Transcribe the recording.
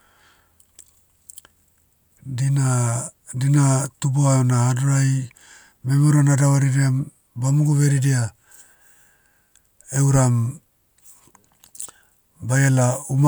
dina- dina tubua na hadorai, memero na davaridiam, bamogu veridia, euram, baiela uma